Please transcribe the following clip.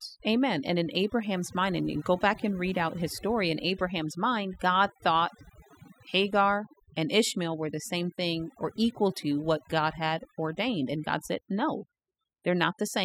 Amen. And in Abraham's mind, and you go back and read out his story, in Abraham's mind, God thought Hagar and Ishmael were the same thing or equal to what God had ordained. And God said, no, they're not the